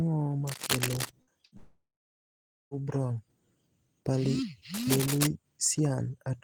ang`o makelo dentatorubral pallidoluysian